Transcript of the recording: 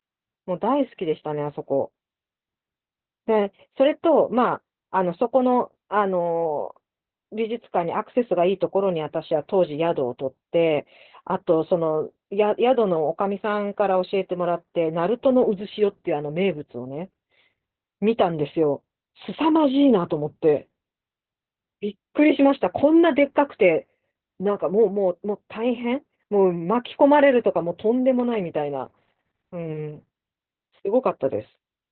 もう大好きでしたね、あそこ。で、それと、まあ、あの、そこの、あの美術館にアクセスがいいところに私は当時宿を取って、あと、その、や、宿のおかみさんから教えてもらって、ナルトの渦潮っていうあの名物をね、見たんですよ。凄まじいなと思って。びっくりしました。こんなでっかくて、なんかもう、もう、もう大変もう巻き込まれるとかもうとんでもないみたいな。うん。すごかったです。